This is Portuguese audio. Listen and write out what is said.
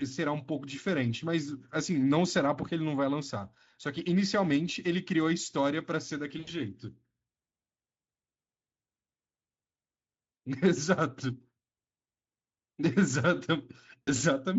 será um pouco diferente. Mas, assim, não será porque ele não vai lançar. Só que, inicialmente, ele criou a história para ser daquele jeito. Exato. Exata, exatamente,